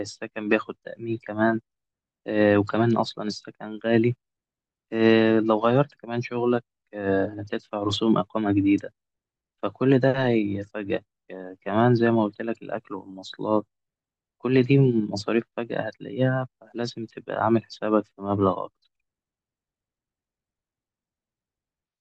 السكن بياخد تأمين كمان آه، وكمان أصلا السكن غالي آه، لو غيرت كمان شغلك آه، هتدفع رسوم إقامة جديدة فكل ده هيفاجئك آه، كمان زي ما قلت لك الأكل والمواصلات كل دي مصاريف فجأة هتلاقيها فلازم تبقى عامل حسابك في مبلغ أكتر